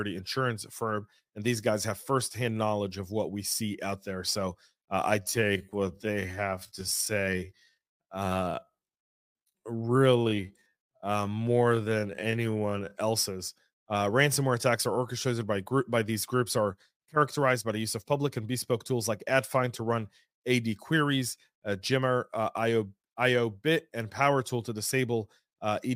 insurance firm. And these guys have firsthand knowledge of what we see out there. So uh, I take what they have to say uh, really uh, more than anyone else's. Uh, ransomware attacks are orchestrated by group by these groups are characterized by the use of public and bespoke tools like AdFind to run AD queries, uh, GMER, uh, IO, IO Bit, and PowerTool to disable uh,